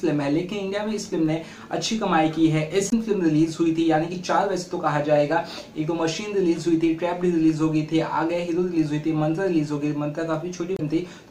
film है लेकिन India में इस फिल्म ने अच्छी कमाई की है इस तीन फिल्म रिलीज हुई थी यानी कि चार वैसे तो कहा जाएगा एक तो मशीन रिलीज हुई थी ट्रैप रिलीज हो गई थी आगे हीरो रिलीज हुई थी मंत्रा रिलीज हो गई मंत्रा काफी छोटी फिल्म थी